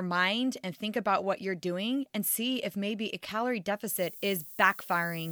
mind and think about what you're doing and see if maybe a calorie deficit is backfiring